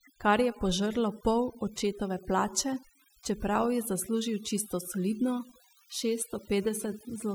kar je požrlo pol očetove plače, čeprav je zaslužil čisto solidno, šeststo petdeset